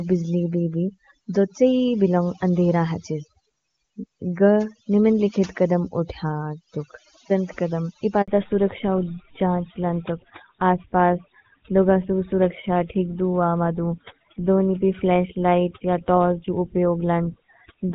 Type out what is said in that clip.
बिजली बी बी दो चेई बीलोंग अंधेरा हाचिस। ग निमलिखित कदम उठ्यजोक, ईपा ता सुरक्षाओ जांच लानचोक, आस पास लोगस ऊ सुरक्षा ठीक दू आ मादु। दो निपी फ्लैश लाइट या टॉर्च ऊ उपयोग लांच,